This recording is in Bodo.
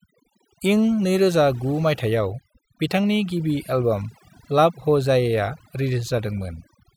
इं 2009 माइथायाव, बिथांनि गिबि एल्बम लव हो जाएआ, रिलिज जादोंमोन।